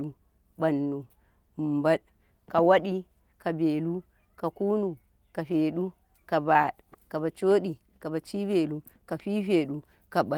Nƃannu, Nmbad, ka waɗi ka belu, ka kunu, ka feɗu, ka baɗu, ka bacoɗi, ka bacibelu, ka fifeɗu, ka